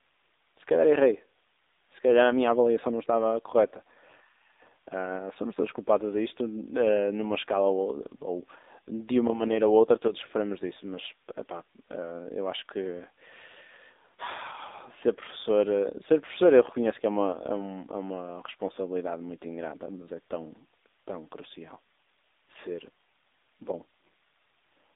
se calhar errei, se calhar a minha avaliação não estava correta. Ah, somos todos culpados disto, ah, numa escala ou, ou de uma maneira ou outra, todos sofremos disso, mas epá, ah, eu acho que ser professor, eh, ser professor eu reconheço que é uma, é um- é uma responsabilidade muito ingrata, mas é tão, tão crucial ser bom.